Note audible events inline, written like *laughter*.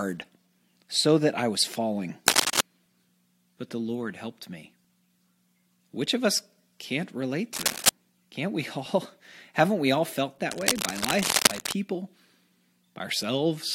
so that I was falling, but the Lord helped me. Which of us can't relate to that? Can't we *laughs* all? Haven't we all felt that way by life, by people, by ourselves,